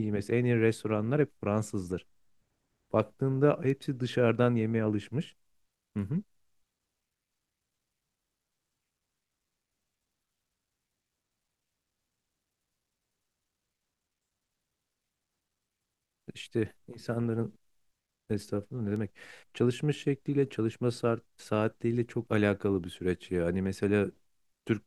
iyi mesela en iyi restoranlar hep Fransızdır. Baktığında hepsi dışarıdan yemeğe alışmış. Hı hı. İşte insanların estağfurullah ne demek? Çalışma şekliyle, çalışma saat, saatleriyle çok alakalı bir süreç ya. Hani mesela Türkler